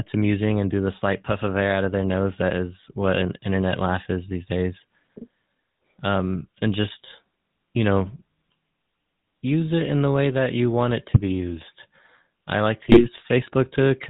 that's amusing and do the slight puff of air out of their nose. That is what an internet laugh is these days. Um, and just, you know, use it in the way that you want it to be used. I like to use Facebook to